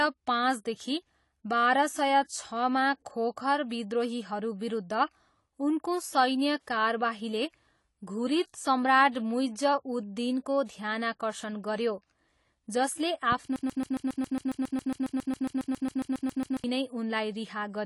पाँचदेखि बाह्र सय छमा खोखर विद्रोहीहरू विरुद्ध उनको सैन्य कारबाहीले घुरिद सम्राट मुइज्ज उद दिनको ध्यानाकर्षण गऱ्यो, जसले आफ्नो नै उनलाई रिहा